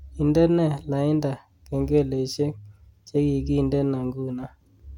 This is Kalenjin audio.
Indene lainda kengeleshek chegigindeno nguno